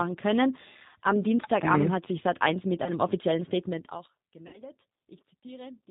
machen können. Am Dienstagabend nee. hat sich Sat1 mit einem offiziellen Statement auch gemeldet. Ich zitiere, die